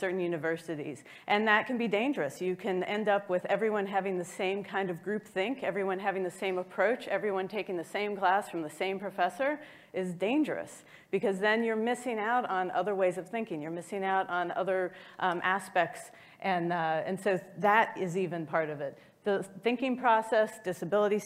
certain universities. And that can be dangerous. You can end up with everyone having the same kind of groupthink, everyone having the same approach, everyone taking the same same class from the same professor is dangerous because then you're missing out on other ways of thinking. You're missing out on other um, aspects. And, uh, and so that is even part of it. The thinking process, disability